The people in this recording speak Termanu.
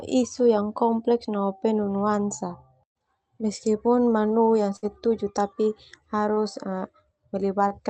isu yang kompleks no penuh nuansa meskipun mau yang setuju tapi harus melibatkan